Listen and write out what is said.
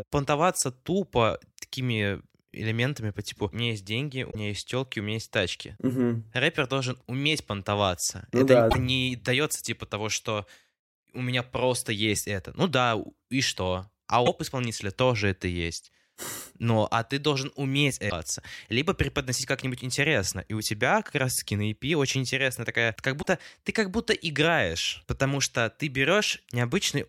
Понтоваться тупо такими элементами по типу «у меня есть деньги, у меня есть телки, у меня есть тачки». Угу. Рэпер должен уметь понтоваться. Ну, это, да, не дается типа того, что у меня просто есть это. Ну да, и что? А поп-исполнителя тоже это есть но, а ты должен уметь понтоваться. Либо преподносить как-нибудь интересно. И у тебя как раз-таки на EP очень интересная такая, как будто ты как будто играешь, потому что ты берешь необычный